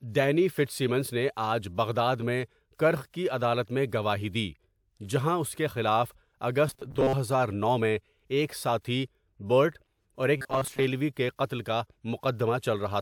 Danny Fitzsimmons نے آج Baghdad میں کرخ کی عدالت میں گواہی دی جہاں اس کے خلاف اگست دو ہزار نو میں ایک ساتھی برٹ اور ایک آسٹریلوی کے قتل کا مقدمہ چل رہا